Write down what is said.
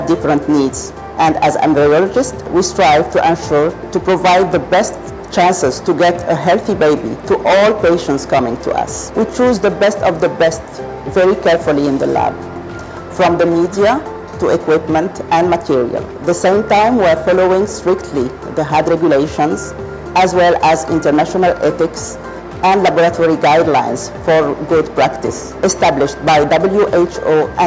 different needs, and as embryologists, we strive to ensure to provide the best chances to get a healthy baby to all patients coming to us. We choose the best of the best very carefully in the lab, from the media to equipment and material. At the same time, we are following strictly the HAAD regulations as well as international ethics and laboratory guidelines for good practice established by WHO and